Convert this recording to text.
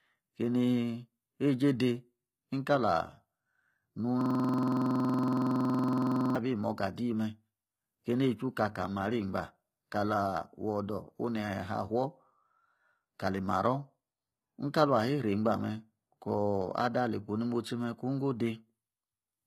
eijei diyi ika nung abi moga adiyi ni be me keni weitchu baa kaa kali maro eingba kalaa wodor oneyi afuor k liyi mmaro inka lung isrei engba me ooh ada ati kuu ni motsi me ku wingo dei